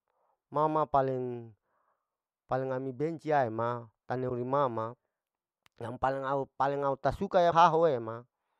ma ma paling paling ami benci aema, taneo rima ma, yang paling au paling au tak suka ya haho ema